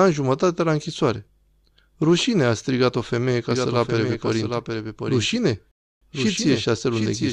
an jumătate la închisoare. Rușine, a strigat o femeie ca să-l apere pe părinte. Rușine? Și ție șase luni de